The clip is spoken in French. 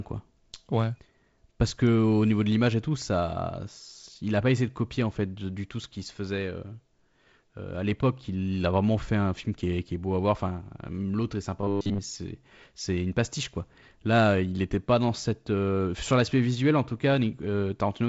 quoi. Ouais. Parce que au niveau de l'image et tout, ça, il a pas essayé de copier en fait du, tout ce qui se faisait. Euh, euh, à l'époque, il a vraiment fait un film qui est, beau à voir. Enfin, l'autre est sympa aussi, mais c'est c'est une pastiche quoi. Là, il n'était pas dans cette euh, sur l'aspect visuel en tout cas. Euh, Tarantino